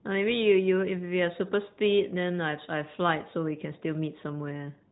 oh maybe if you have super speed then I h~ I have flight so we can still meet somewhere